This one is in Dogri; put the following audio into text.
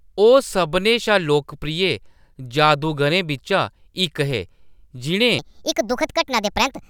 ओह्‌‌ सभनें शा लोकप्रिय जादूगरें बिच्चा इक हे जि`नें इक दुखद घटना दे परैंत्त